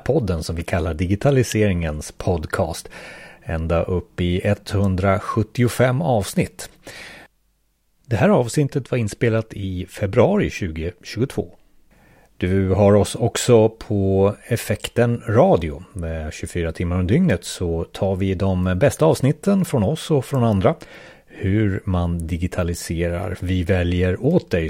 podden som vi kallar Digitaliseringens podcast. Ända upp i 175 avsnitt. Det här avsnittet var inspelat i februari 2022. Du har oss också på Effekten Radio. 24 timmar om dygnet så tar vi de bästa avsnitten från oss och från andra hur man digitaliserar. Vi väljer åt dig